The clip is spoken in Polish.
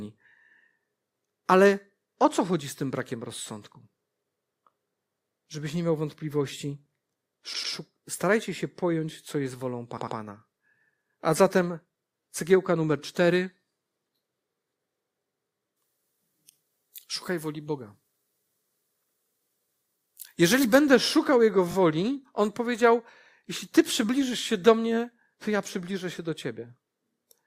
Ale o co chodzi z tym brakiem rozsądku? Żebyś nie miał wątpliwości, starajcie się pojąć, co jest wolą Pana. A zatem Cegiełka numer cztery. Szukaj woli Boga. Jeżeli będę szukał Jego woli, on powiedział: Jeśli Ty przybliżysz się do mnie, to ja przybliżę się do Ciebie.